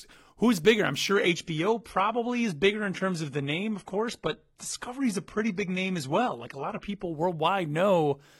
Who's bigger? I'm sure HBO probably is bigger in terms of the name, of course, but Discovery is a pretty big name as well. Like a lot of people worldwide know